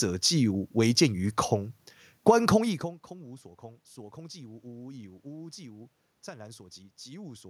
者既无，唯见于空。观空亦空，空无所空，所空既无，无无亦无，无无既无，湛然所及，及物所